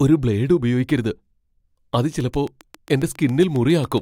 ഒരു ബ്ലേഡ് ഉപയോഗിക്കരുത്. അത് ചിലപ്പോ എന്റെ സ്കിന്നിൽ മുറി ആക്കും